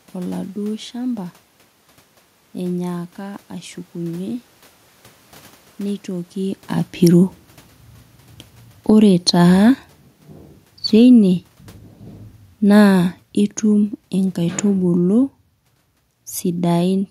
oladuo shamba, enyeeka ashukunye, nitoki apiru. Ore taa teine, naa itum inkaitubulu, sidain